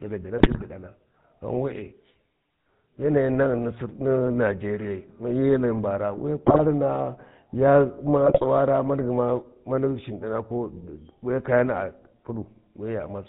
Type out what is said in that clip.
daga didana sai didana, ghan we’e yanayin naghum ni sir ni Nigeriyai wuya ɓarina ya una tsuwara maniga shindina wuya kayani kudu ya U’ma